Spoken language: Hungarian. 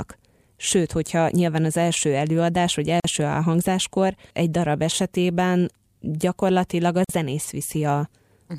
Sőt, hogyha nyilván az első előadás vagy első elhangzáskor egy darab esetében gyakorlatilag a zenész viszi a, a mhm.